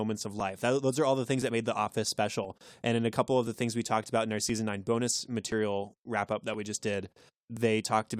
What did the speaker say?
moments of life that, those are all the things that made the office special and in a couple of the things we talked about in our season 9 bonus material wrap up that we just did they talked